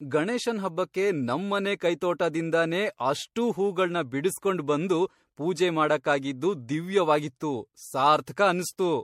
ಗಣೇಶನ್ ಹಬ್ಬಕ್ಕೆ ನಮ್ಮನೆ ಕೈತೋಟದಿಂದನೇ ಅಷ್ಟೂ ಹೂಗಳ್ನ ಬಿಡುಸ್ಕೊಂಡ್ ಬಂದು ಪೂಜೆ ಮಾಡಕ್ಕಾಗಿದ್ದು ದಿವ್ಯವಾಗಿತ್ತು, ಸಾರ್ಥಕ ಅನ್ಸ್ತು.